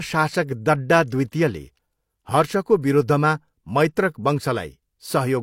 शासक दड्डा द्वितीयले हर्षको विरुद्धमा मैत्रक वंशलाई सहयोग